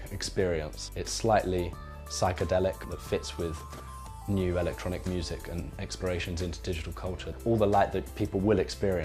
experience. It's slightly psychedelic that fits with new electronic music and explorations into digital culture. All the light that people will experience